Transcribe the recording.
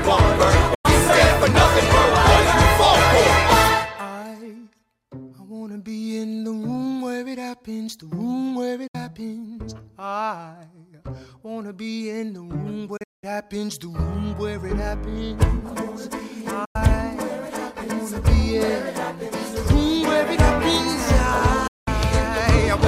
want, Burr? If you stand for nothing, Burr, what do you fall for? I, I wanna be in the room where it happens, the room where it happens. I wanna be in the room where it happens, the room where it happens. I wanna be in.